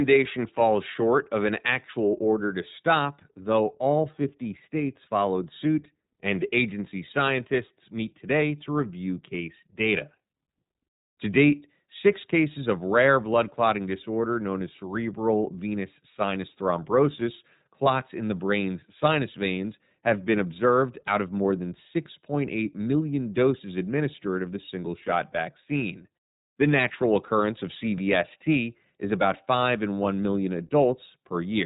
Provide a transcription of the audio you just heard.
recommendation falls short of an actual order to stop, though all 50 states followed suit, and agency scientists meet today to review case data. To date, six cases of rare blood clotting disorder known as cerebral venous sinus thrombosis, clots in the brain's sinus veins, have been observed out of more than 6.8 million doses administered of the single shot vaccine. The natural occurrence of CVST is about 5 in 1 million adults per year.